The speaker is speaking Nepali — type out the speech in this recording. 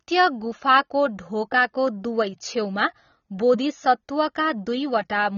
गुफाको ढोकाको दुवै छेउमा बोधिसत्वका दुइवटा